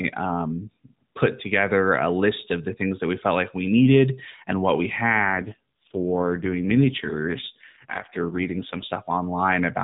um, put together a list of the things that we felt like we needed and what we had for doing miniatures after reading some stuff online about